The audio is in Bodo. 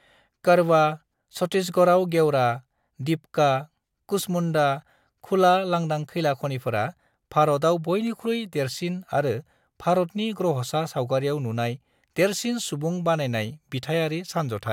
कोरबा, छत्तीसगढ़आव गेवरा, दीपका, कुसमुंडा खुला लांदां खैला खनिफोरा भारतआव बयनिख्रुइ देरसिन आरो भारतनि ग्रह'सा सावगारियाव नुनाय देरसिन सुबुं बानायनाय बिथायारि सानज'थाइ।